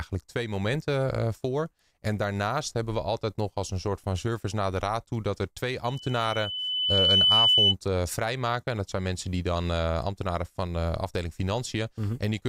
eigenlijk twee momenten voor. En daarnaast hebben we altijd nog als een soort van service naar de raad toe dat er twee ambtenaren eh, een avond eh, vrijmaken. En dat zijn mensen die dan eh, ambtenaren van de afdeling financiën. Mhm. En die